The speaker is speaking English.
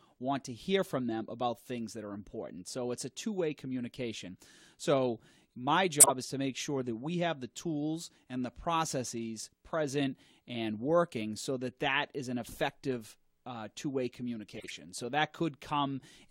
want to hear from them about things that are important. So it's a two-way communication. So my job is to make sure that we have the tools and the processes present and working so that that is an effective uh, two way communication. So that could come